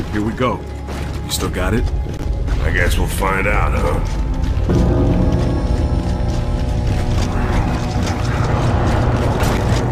here we go. You still got it? I guess we'll find out, huh?